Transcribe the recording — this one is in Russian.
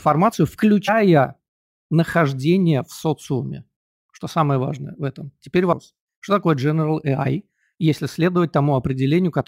информацию, включая нахождение в социуме, что самое важное в этом. Теперь вопрос. Что такое General AI, если следовать тому определению,